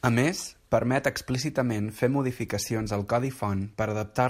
A més, permet explícitament fer modificacions al codi font per adaptar-lo